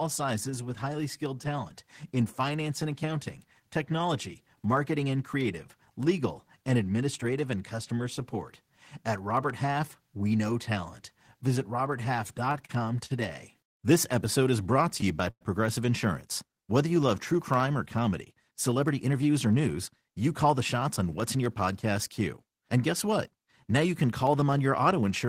all sizes with highly skilled talent in finance and accounting, technology, marketing and creative, legal, and administrative and customer support. At Robert Half, we know talent. Visit RobertHalf.com today. This episode is brought to you by Progressive Insurance. Whether you love true crime or comedy, celebrity interviews or news, you call the shots on what's in your podcast queue. And guess what? Now you can call them on your auto insurance too